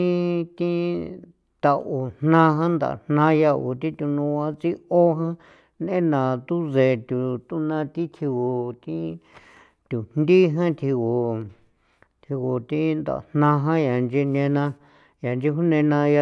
thi thi ta'on jna jan ndajna yaa o thi tunua tsi'o jan n'ena tusen thu tuna thi tjigu thi thujnthi jan tjigu tjigu thi ndajna jan ya inchi nena 'ia nchi ju nena